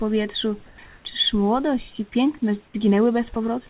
powietrzu; czyż młodość i piękność zginęły bezpowrotnie?"